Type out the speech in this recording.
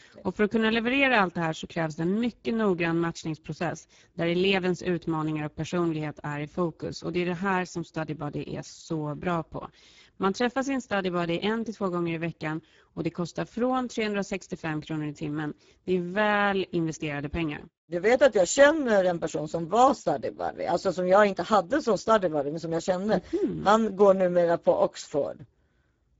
Och för att kunna leverera allt det här så krävs det en mycket noggrann matchningsprocess där elevens utmaningar och personlighet är i fokus. Och det är det här som studybuddy är så bra på. Man träffar sin studybuddy en till två gånger i veckan och det kostar från 365 kronor i timmen. Det är väl investerade pengar. Du vet att jag känner en person som var studybuddy, alltså som jag inte hade som studybuddy, men som jag känner. Mm. Han går numera på Oxford.